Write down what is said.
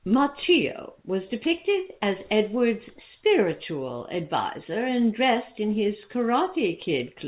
Macchio was depicted as Edwards' "spiritual advisor" and dressed in his "Karate Kid"